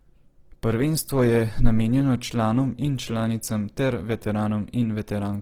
Prvenstvo je namenjeno članom in članicam, ter veteranom in veterankam.